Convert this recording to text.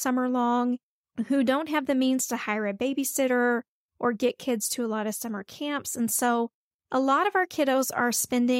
summer long who don't have the means to hire a babysitter or get kids to a lot of summer camps. And so a lot of our kiddos are spending